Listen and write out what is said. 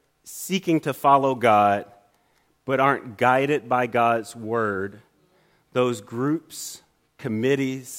seeking to follow God but aren't guided by God's word, those groups, committees,